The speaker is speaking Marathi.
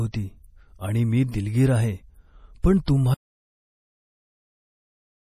होती, आणि मी दिलगीर आहे, पण तुम्हाला